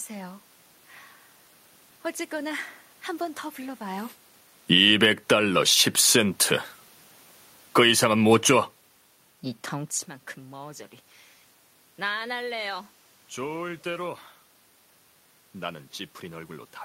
마세요. 어쨌거나 한 번 더 불러봐요. 200달러 10센트. 그 이상은 못 줘. 이 덩치만큼 머저리. 나 안 할래요. 좋을 대로. 나는 찌푸린 얼굴로